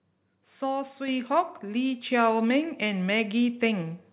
Saw Swee Hock Lee Chiaw Meng and Maggie Teng